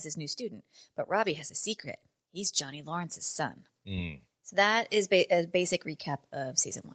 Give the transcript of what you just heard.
his new student. But Robbie has a secret. He's Johnny Lawrence's son. Mm. So that is ba- a basic recap of season one.